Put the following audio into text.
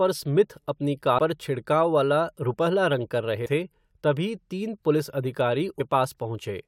पर स्मिथ अपनी कार पर छिड़काव वाला रुपहला रंग कर रहे थे, तभी तीन पुलिस अधिकारी पास पहुंचे।